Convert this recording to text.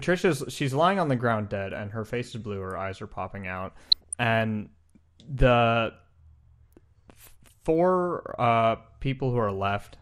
Patricia's she's lying on the ground dead and her face is blue, her eyes are popping out, and the four uh, people who are left,